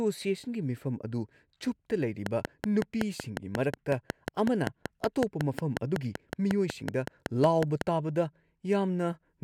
ꯑꯦꯁꯣꯁꯤꯑꯦꯁꯟꯒꯤ ꯃꯤꯐꯝ ꯑꯗꯨ ꯆꯨꯞꯇ ꯂꯩꯔꯤꯕ ꯅꯨꯄꯤꯁꯤꯡꯒꯤ ꯃꯔꯛꯇ ꯑꯃꯅ ꯑꯇꯣꯞꯄ ꯃꯐꯝ ꯑꯗꯨꯒꯤ ꯃꯤꯑꯣꯏꯁꯤꯡꯗ ꯂꯥꯎꯕ ꯇꯥꯕꯗ ꯌꯥꯝꯅ